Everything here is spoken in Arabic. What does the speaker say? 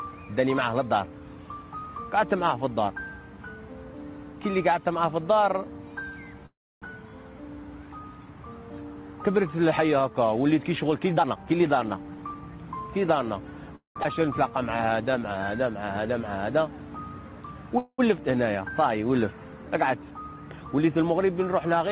داني معاه للدار قعدت معاه في الدار كي اللي قعدت معاه في الدار كبرت الحية هكا وليت كي شغل كي دارنا كي اللي دارنا كي دارنا تعاشر نتلاقى مع هذا مع هذا مع هذا مع هذا ولفت هنايا صاي ولفت قعدت وليت المغرب بنروح لها غير